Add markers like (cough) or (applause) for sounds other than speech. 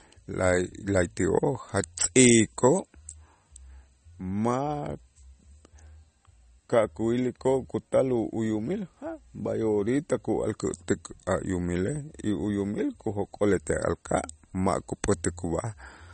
lay- laayti'oo' jach tz'iikoo' ma' ka' kuyilikoo' kutal u- uyumil (noise) b'ay orita ku al ku tuk a' yumilej y uyumil kujok'ol ete alka' ma' kup'ätä' kub'aj